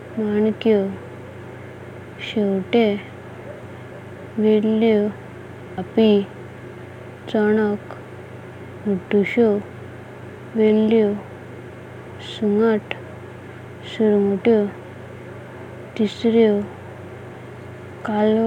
सुर्गुटेयो मंकेयो। शेवटे, वेर्लेयो, खापी, चणक, मुधुसेयो।